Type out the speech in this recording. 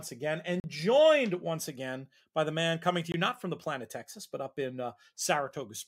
again and joined once again by the man coming to you not from the planet Texas, but up in uh, Saratoga